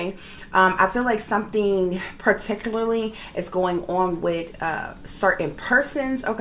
um, I feel like something particularly is going on with uh, certain persons.